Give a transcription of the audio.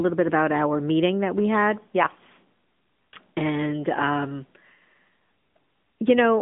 little bit about our meeting that we had, yes, and um, you know,